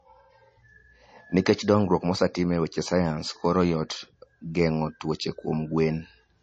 Nikech dongruok mosetim e weche sayans, koro yot geng'o tuoche kuom gwen.